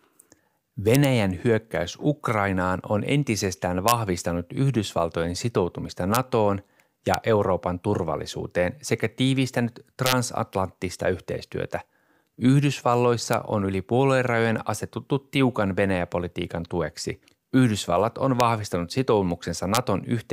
Venäjän hyökkäys Ukrainaan on entisestään vahvistanut Yhdysvaltojen sitoutumista NATOon ja Euroopan turvallisuuteen sekä tiivistänyt transatlanttista yhteistyötä. Yhdysvalloissa on yli puoluerajojen asetuttu tiukan Venäjäpolitiikan tueksi. Yhdysvallat on vahvistanut sitoumuksensa Naton